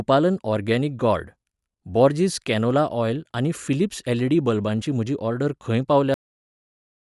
गोपालन organic gourd, Borges canola oil आनी Philips LED. बल्बांची म्हजी ऑर्डर खंय पावल्या